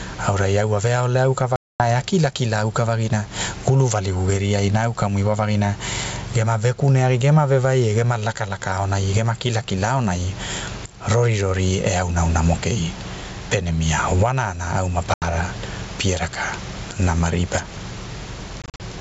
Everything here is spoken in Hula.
aurai au aveaolea aukavagina e a kilakila auka vagina, gulu valigu geriai na au kamu iwa, gema ve kune agi gema ve vai e gema lakalaka aonai e gema kila kila aonai, rorirori e aunaaunamo kei, pene mia ao wanana au maparara pie raka nama ripa